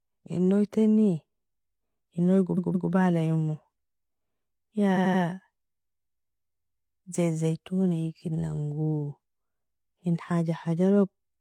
in noitani noi gobalaemo, ya زيت زيتون iginango, in haja hajalog